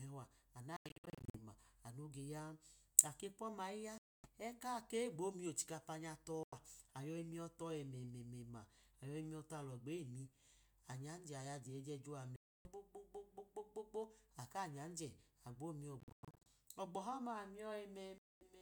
hẹhọ a anu nayi yọ ẹmẹma anu noge ya, ake kwọma iya ẹ ka gbo miyọchikapa nya tọ ayọyi miyọ tọ ẹmẹma, ayọyi miyọ to alọgba eyi mi, anyanjẹ ayajẹ ẹjẹ juwọ amleinyọ gbogbogbo aka nyanjẹ agbo miyọ ọgba ọha, ọgba ọha ọma amiyọ